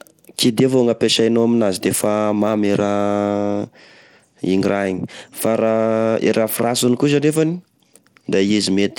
kidy evao gny ampisainao aminazy defa mamy e raha, iny raha iny, fa raha, e lafy rasiny kosa anefany da izy